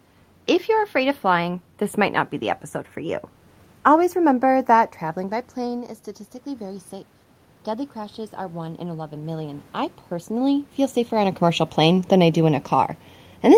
If you're afraid of flying, this might not be the episode for you. Always remember that traveling by plane is statistically very safe. Deadly crashes are 1 in 11 million. I personally feel safer on a commercial plane than I do in a car. And